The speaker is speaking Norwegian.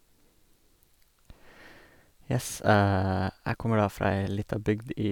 Yes, jeg kommer da fra ei lita bygd i